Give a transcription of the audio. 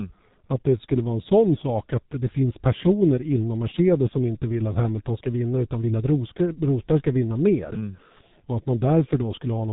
Att det skulle vara en sån sak att det finns personer inom Mercedes som inte vill att Hamilton ska vinna utan vill att Rosberg ska vinna mer. Mm. Och att man därför då skulle ha någon